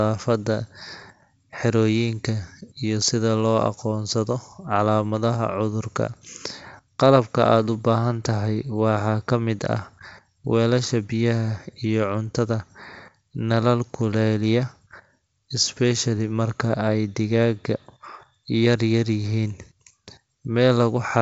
nadaafadda xerooyinka iyo sida loo aqoonsado calaamadaha cudurka. Qalabka aad u baahan tahay waxaa ka mid ah: weelasha biyaha iyo cuntada, nalal kululeeya especially marka ay digaagu yaryar yihiin), meel lagu